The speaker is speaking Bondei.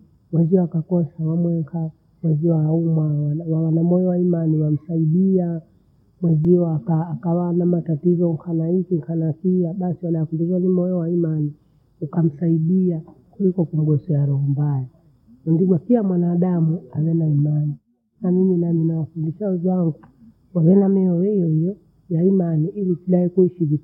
wenzi akakosa weonka wezi waauma. Wawe na moyo wa imani wansaidia mwezi wa- aka- akawa namatatizo nkhala iki nkanaki abaki anasinde nimeoa nemanye. Ukamsaidia kuliko kuomghosha roho mbaya. Lumbiza kila mwanadamu ayo na imani na mimi nami naakili chai jangu. Kwahela mehoweni nihuyo naimani ili kudae kukivitaja.